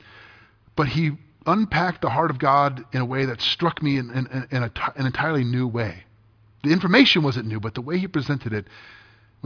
but he unpacked the heart of God in a way that struck me in, in, in a, an entirely new way. The information wasn't new, but the way he presented it